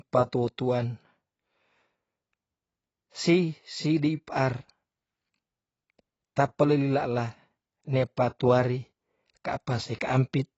patou tuan, sih sidi paar ta pele lilala nepatu ari ka pa seka ampit-